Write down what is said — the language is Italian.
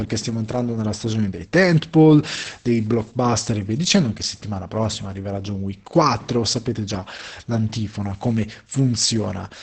perché stiamo entrando nella stagione dei tentpole, dei blockbuster e via dicendo, che settimana prossima arriverà John Wick 4, sapete già l'antifona, come funziona.